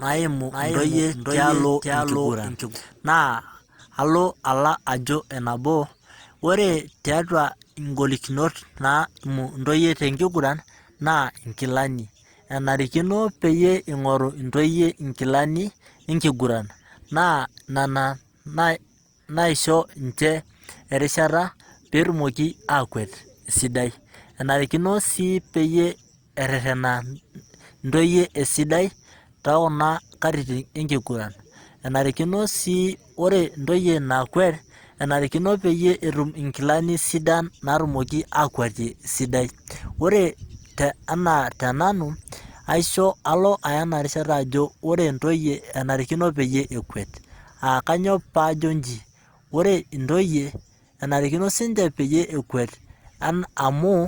naimu ntoyie tialo ekiguran, Naa alo ajo enabo, ore tiatua gulikinot naimu ntoyie te kiguran naa nkilani enarikino peyie ingoru nyoyie nkilani ekiguran. Naa nena naisho ninche erishata pee etumoki akwet esidai, enarikino si neretena ntoyie esidai te kuna katitin ekiguran. Enarikino si ore ntoyie naakwet enarikino peyie etum nkilani sidan naatumoki akewetie esidai, ore anaa te nanu alo aisho enarishata ajo ore ntoyie enarikino peyie ekwet, aah kanyoo paa ajo ji? Ore ntoyie enarikino si ninche peyie ekwet anaa amu